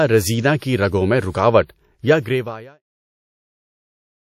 ریزینہ کی رگوں میں رکاوٹ یا گریوا یا اندام نہانی میں گھاؤ ہو